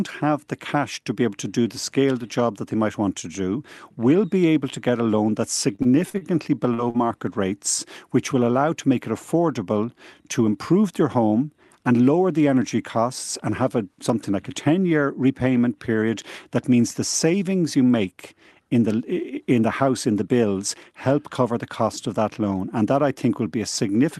have the cash to be able to do the scale, the job that they might want to do, will be able to get a loan that's significantly below market rates, which will allow to make it affordable to improve your home and lower the energy costs and have a, something like a 10 year repayment period. That means the savings you make in the in the house in the bills help cover the cost of that loan and that I think will be a significant